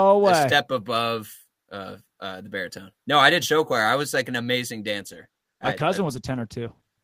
way. a step above uh, uh, the baritone. No, I did show choir. I was like an amazing dancer. My I, cousin I, was a ten or two.